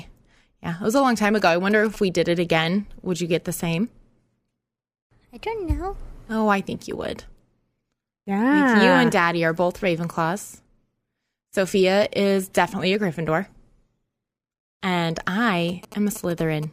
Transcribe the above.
Yeah. It was a long time ago. I wonder if we did it again, would you get the same? I don't know. Oh, I think you would. Yeah. Like you and Daddy are both Ravenclaws. Sophia is definitely a Gryffindor. And I am a Slytherin.